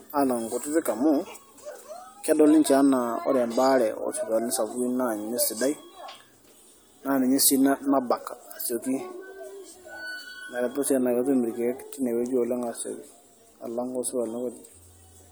alang inkutiti amu. kedol ninche ena ore embare osipitalini sapukin na ninye esidai na ninye si nabak asioki na kedol si ena ketum ilkeek asioki alang tosipitalini kutiti.